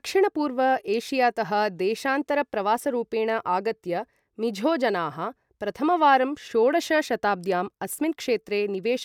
दक्षिणपूर्व एशियातः देशान्तरप्रवासरूपेण आगत्य मिझोजनाः प्रथमवारं षोडश शताब्द्याम् अस्मिन् क्षेत्रे निवेशं